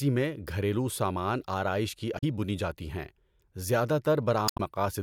میں، گھریلو سامان آرائش کی بھی بُنی جاتی ہیں، زیادہ تر برآمدی مقاصد